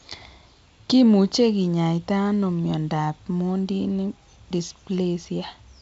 Kimuche kinyaita ano miondap Mondini dysplasia ?